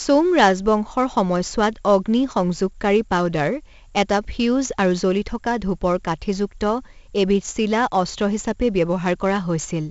Song ৰাজবংশৰ সময়ছোৱাত অগ্নিসংযোগকাৰী পাউদাৰ, এটা ফিউজ, আৰু জ্বলি থকা ধূপৰ কাঠিযুক্ত এবিধ চিলা অস্ত্ৰ হিচাপে ব্যৱহাৰ কৰা হৈছিল।